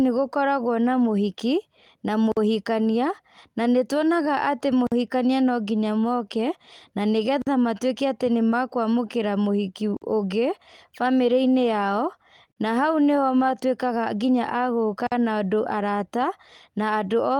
nĩgũkoragwo na mũhiki, na mũhikanĩa, na nĩtũonaga atĩ mũhikanĩa no ngĩnya oke na nĩgetha matũĩke atĩ nĩ makwamũkĩra mũhiki ũngĩ bamĩrĩ inĩ yao, na haũ nĩ ho matũĩkaga ngĩnya agũka na andũ arata na andũ